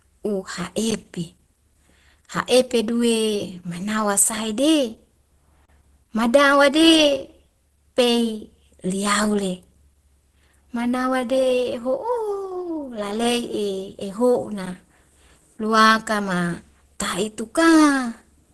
u ha'epe ha'epe duwe mana wa sai de mada wade pei liau le manawa de ho'ooooo lale'i eho'na luaka ma tahituka